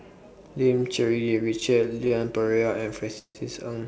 Lim Cherng Yih Richard Leon Perera and Francis Ng